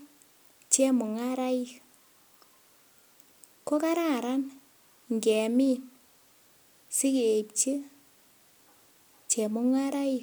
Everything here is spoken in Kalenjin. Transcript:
chemung'araik kokararan ngemin sikeipchi chemung'araik